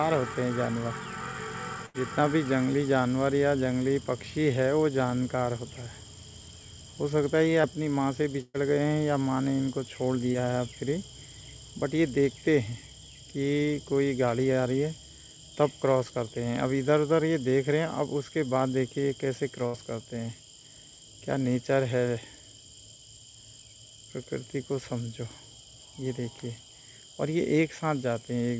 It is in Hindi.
होते हैं जानवर जितना भी जंगली जानवर या जंगली पक्षी है वो जानकार होता है हो सकता है ये अपनी माँ से बिछड़ गए हैं या माँ ने इनको छोड़ दिया है अब फ्री बट ये देखते हैं कि कोई गाड़ी आ रही है तब क्रॉस करते हैं अब इधर उधर ये देख रहे हैं अब उसके बाद देखिए कैसे क्रॉस करते हैं क्या नेचर है प्रकृति को समझो ये देखिए और ये एक साथ जाते हैं एक